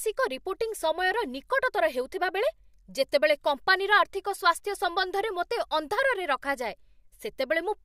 reporting ସମୟର ନିକଟତର ହେଉଥିବାବେଳେ, ଯେତେବେଳେ କମ୍ପାନୀର ଆର୍ଥିକ ସ୍ୱାସ୍ଥ୍ୟ ସମ୍ବନ୍ଧରେ ମୋତେ ଅନ୍ଧାରରେ ରଖାଯାଏ, ସେତେବେଳେ ମୁଁ